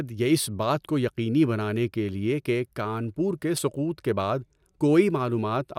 یہ اس بات کو یقینی بنانے کے لیے کہ کانپور کے سقوط کے بعد کوئی معلومات